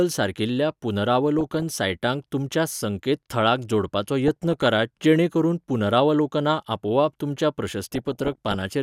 सारकिल्या पुनरावलोकन साइटांक तुमच्या संकेतथळाक जोडपाचो यत्न करात जेणे करून पुनरावलोकनां आपोआप तुमच्या प्रशस्तीपत्रक पानाचेर